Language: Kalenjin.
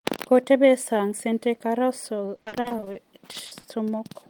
kotebe sang Santi Cazorla arawek somok